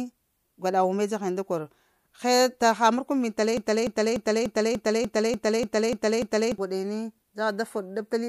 gwaɗa wume dzagha yiŋ da kora heta haha murkwun mbin tala gwaɗi ni dzagha da faɗa ɗab ta li